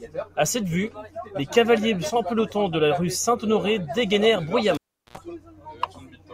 A cette vue, les cavaliers en peloton dans la rue Saint-Honoré dégainèrent bruyamment.